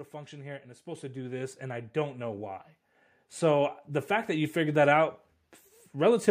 a function here and it's supposed to do this and I don't know why. So the fact that you figured that out relatively